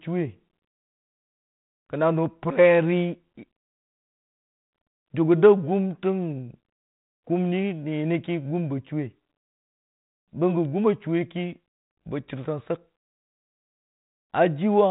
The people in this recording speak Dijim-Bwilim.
chuuwe na nʊ pəreri dʊgər da kumni nən yəni ki gum ba chuuwe bəng gə gum a chuuwe kə bə jirtəng sək a jiwʊn